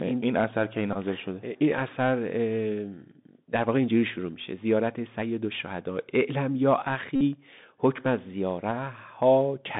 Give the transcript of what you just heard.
این, این اثر کی نازل شده این اثر در واقع اینجوری شروع میشه زیارت سید و شهدا اعلم یا اخی حکم از زیاره ها